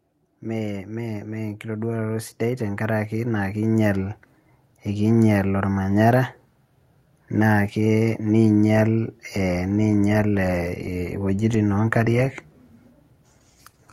mee enkitoduaroto sidai tenkaraki naa kiinyial ekiinyial olmanyara, naake niinyial iwejitin oonkariak